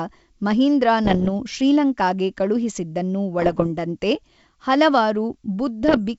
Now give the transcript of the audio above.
ಮಹಿಂದ್ರಾನನ್ನು ಶ್ರೀಲಂಕಾಗೆ ಕಳುಹಿಸಿದ್ದನ್ನು ಒಳಗೊಂಡಂತೆ ಹಲವಾರು